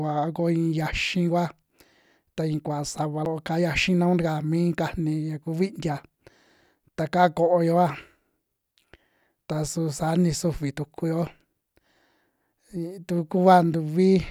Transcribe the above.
kua a ko iin yiaxi kua, ta in kuva sava loo ka'a yiaxi na kuntuka mi kajni ya ku vintia ta kaa koyoa, ta su saa ni sufi tukuyo e tu kua ntuvi,